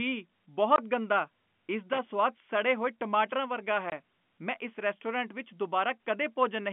ਛੀ! ਬਹੁਤ ਗੰਦਾ! ਇਸ ਦਾ ਸੁਆਦ ਸੜੇ ਹੋਏ ਟਮਾਟਰਾਂ ਵਰਗਾ ਹੈ, ਮੈਂ ਇਸ ਰੈਸਟੋਰੈਂਟ ਵਿੱਚ ਦੁਬਾਰਾ ਕਦੇ ਭੋਜਨ ਨਹੀਂ